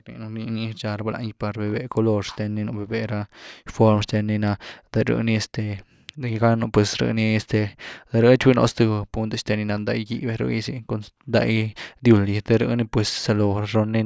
rniinu, nii rchá raba lany gy par véh-véh color xtneny nu véh-véh ra form xten ni na, te rhï nii este laygánu, pues rhï ni este, de rhï tchi nu sthï punt xtenny ni ná nday gýb’e, rëyzy cun nday dywl gy de rhë ni pues rzaloo runn- ni